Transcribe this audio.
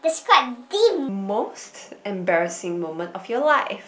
describe the most embarrassing moment of your life